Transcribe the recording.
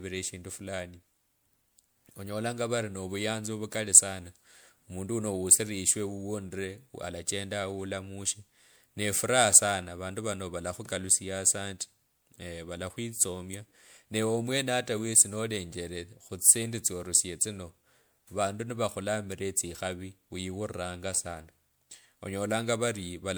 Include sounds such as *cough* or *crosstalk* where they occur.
eshindu fulani onyalanga vari novuyanzi ovulali sana mundu uno usilishwa uwonire alachendanga, ulamushe nefuraha sana avandu vano valakhukalisiya asandi *hesitation* valakwiysomia nawe omwene hata wesi nolengele khu tsisendi tsorisiye tsina vandu nivakhulamila etsikhavi wiwuriranga sana, onyalanga vari